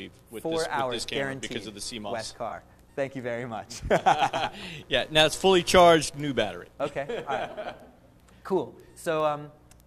with, four this, hours with this camera because of the CMOS. car. Thank you very much. yeah, now it's fully charged, new battery. Okay, all right. Cool. So um,